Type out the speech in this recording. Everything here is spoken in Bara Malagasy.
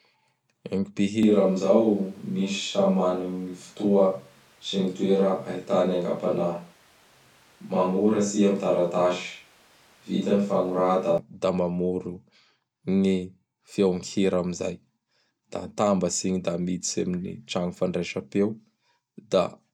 Gny mpihira am zao misy samy mana gn fotoa sy ny toera ahitany aingam-panahy. Magnoratsy i am gny taratasy. Vita gny fagnorata da mamoro gny feo gny hira am zay. Da atambatsy igny da miditsy amin'gy tragno fandraisam-peo; da